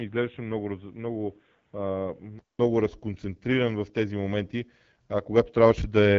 ми изглеждаше много, много, много разконцентриран в тези моменти, когато трябваше да е,